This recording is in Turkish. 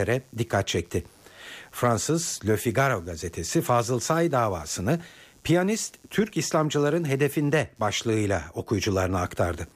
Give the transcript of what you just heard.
dikkat çekti. Fransız Le Figaro gazetesi Fazıl Say davasını Piyanist Türk İslamcıların hedefinde başlığıyla okuyucularına aktardı.